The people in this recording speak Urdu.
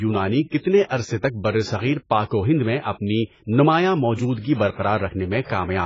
یونانی کتنے عرصے تک برصغیر پاک و ہند میں اپنی نمایاں موجودگی برقرار رکھنے میں کامیاب